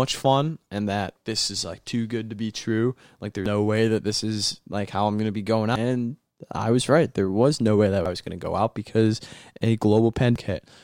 much fun and that this is like too good to be true like there's no way that this is like how i'm going to be going out and i was right there was no way that was i was going to go out because a global pandemic hit